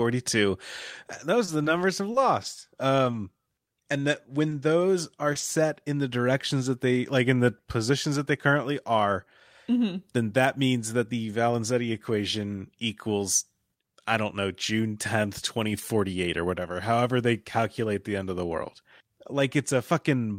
42. Uh, those are the numbers of lost. Um, and that when those are set in the directions that they, like in the positions that they currently are, mm-hmm. then that means that the Valenzetti equation equals, I don't know, June 10th, 2048 or whatever, however they calculate the end of the world like it's a fucking